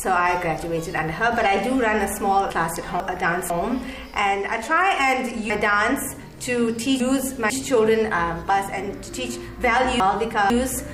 so i graduated under her but i do run a small uh, dance class at home and i try and use my dance to teach children um, balvikas and to teach values